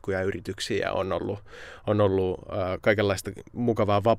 yrityksiä, on ollut, on ollut äh, kaikenlaista mukavaa